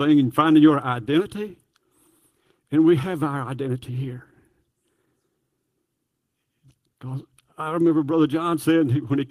and finding your identity. And we have our identity here. Because I remember Brother John said when he